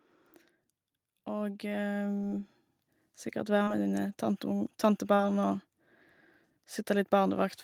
Og sikkert være med denne tanteung tantebarn og sitte litt barnevakt